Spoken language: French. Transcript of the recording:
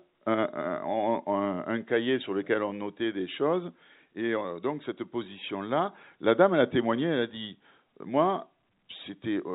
un, un cahier sur lequel on notait des choses. Et euh, donc cette position-là, la dame, elle a témoigné, elle a dit, moi,